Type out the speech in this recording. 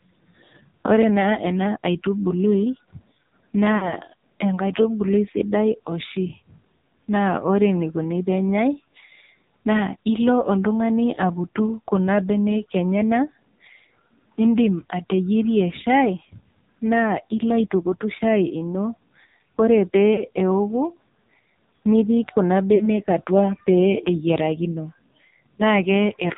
Ore naa ena aitubului, naa enkaitubulu sudai oshi, naa ore eneikuni pee enyai, naa ilo oltung'ani aputu Kuna benek enyena niindim ateyierie shaai naa ilo aitukutu shaai ino, ore pee eoku, nipik Kuna benek atua pee eyirakino, naake